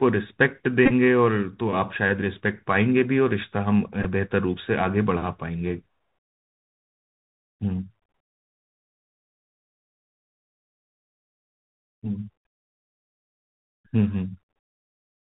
को रिस्पेक्ट देंगे और तो आप शायद रिस्पेक्ट पाएंगे भी और रिश्ता हम अ, बेहतर रूप से आगे बढ़ा पाएंगे हम्म हम्म हम्म हम्म,